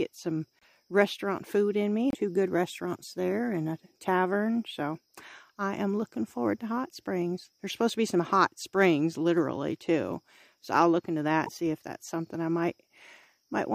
get some restaurant food in me. two good restaurants there and a tavern. So I am looking forward to hot springs. There's supposed to be some hot springs, literally, too. So I'll look into that see if that's something I might might